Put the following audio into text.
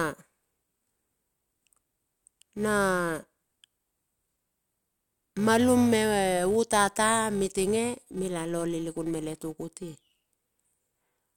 na malum me utata mitinge mila lo lilikun malet ukuti,